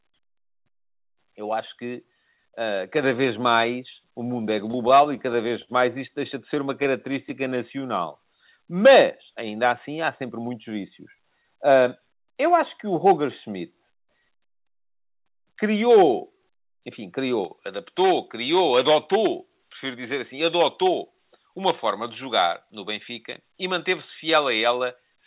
Eu acho que uh, cada vez mais o mundo é global e cada vez mais isto deixa de ser uma característica nacional. Mas, ainda assim, há sempre muitos vícios. eu acho que o Roger Schmidt criou enfim, criou, adaptou, criou, adotou, prefiro dizer assim, adotou uma forma de jogar no Benfica e manteve-se fiel a ela